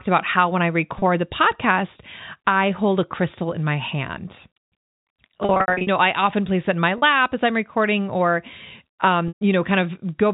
about how when I record the podcast, I hold a crystal in my hand or you know i often place it in my lap as i'm recording or um, you know, kind of go